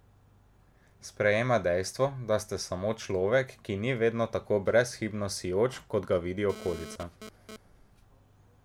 Sprejema dejstvo, da ste samo človek, ki ni vedno tako brezhibno sijoč, kot ga vidi okolica.